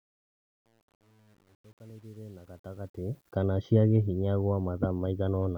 Ciĩga ici no ihome na icokanĩrĩre na gatagati kana ciage hinya gwa mathaa maigana ona